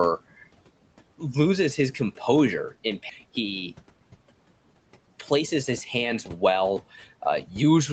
loses his composure in pass He places his hands well, uh, usually,